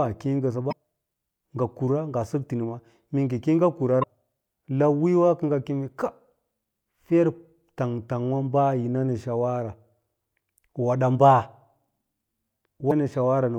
ngɚ kura ngaa sɚk tini ma, mee ngɚ kem ngɚ kura wola wii yowa kɚ yi na nɚ shawara, woɗɚ ɓaa nɚ shawara har nɚ